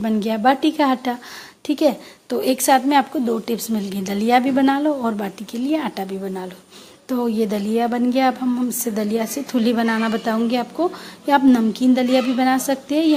बन गया बाटी का आटा ठीक है तो एक साथ में आपको दो टिप्स मिल गई दलिया भी बना लो और बाटी के लिए आटा भी बना लो तो ये दलिया बन गया अब हम हमसे दलिया से थुली बनाना बताऊंगी आपको या आप नमकीन दलिया भी बना सकते हैं या